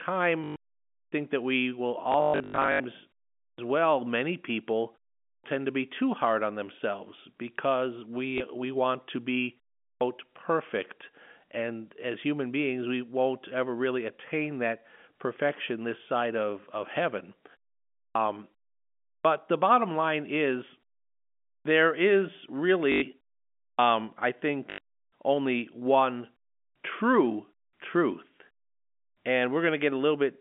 time think that we will oftentimes, as well, many people tend to be too hard on themselves because we we want to be quote perfect, and as human beings, we won't ever really attain that perfection this side of of heaven. Um, but the bottom line is, there is really, um, I think, only one true truth and we're going to get a little bit